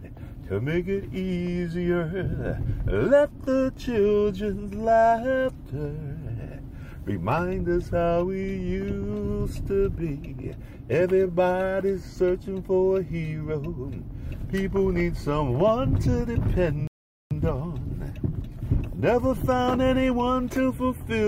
to make it easier. Let the children's laughter Remind us how we used to be. Everybody's searching for a hero. People need someone to depend on. Never found anyone to fulfill